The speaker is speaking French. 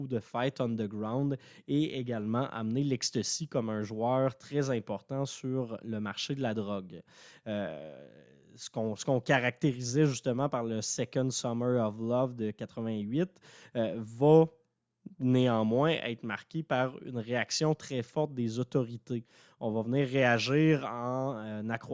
de fight underground et également amener l'ecstasy comme un joueur très important sur le marché de la drogue. Euh, ce qu'on qu'on caractérisait justement par le Second Summer of Love de 88 va néanmoins être marqué par une réaction très forte des autorités. On va venir réagir en euh,